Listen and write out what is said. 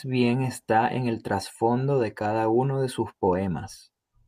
bien está en el trasfondo de cada uno de sus poemas.